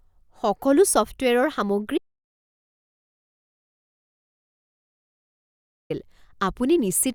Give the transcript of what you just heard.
সকলো ছফ্টৱেৰৰ সামগ্ৰী আপুনি